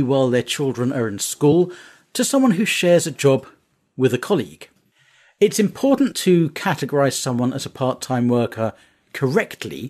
while their children are in school, to someone who shares a job with a colleague. It's important to categorise someone as a part time worker correctly